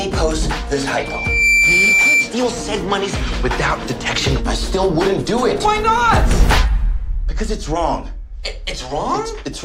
me post this hypo. We could steal said monies without detection. I still wouldn't do it. Why not? Because it's wrong it's wrong? It's, it's